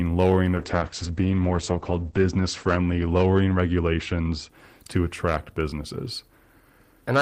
lowering their taxes, being more so called business friendly, lowering regulations to attract businesses. And